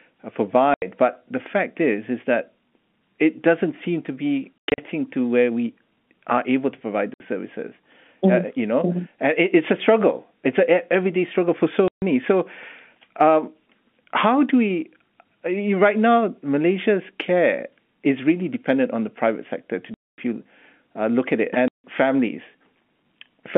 uh, provide. But the fact is, is that it doesn't seem to be getting to where we are able to provide those services. Mm-hmm. Uh, you know, mm-hmm. and it, it's a struggle. It's an everyday struggle for so many. So uh, how do we, uh, right now, Malaysia's care is really dependent on the private sector today, if you uh, look at it, and families.